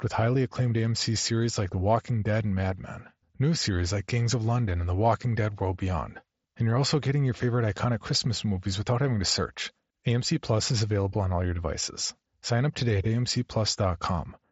with highly acclaimed AMC series like The Walking Dead and Mad Men, new series like Gangs of London and The Walking Dead World Beyond. And you're also getting your favorite iconic Christmas movies without having to search. AMC Plus is available on all your devices. Sign up today at amcplus.com.